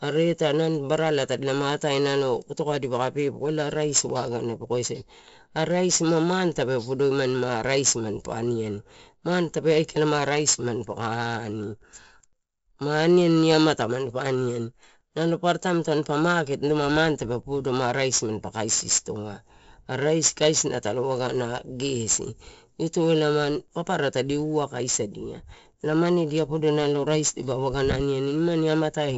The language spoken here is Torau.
Are ita ma barala tadi lama atae nalo, koteka dipa ka pepeko elae raisi wagana pepekoiasadia. Are raisi ma mane tape podoimani ma raisi manpa aniani, ma aniani amata manpa aniani nalo paparataim tampa maket numa mane tape podo ma raisi manpa kaisi, stoai, are raisi kaisina talo wagana gesi. Ito papara tadi waka sadi elae nanedia podoi nalo raisi dipa wagana aniani, nimani amatai